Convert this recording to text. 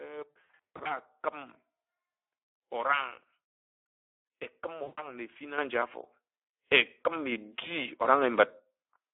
feb-ee-eba kim oran̄g ekim orang na efin aji afo ekim edi orang-e-mbid